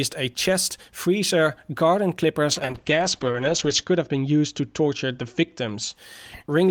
a chest, freezer, garden clippers, and gas burners, which could have been used to torture the victims.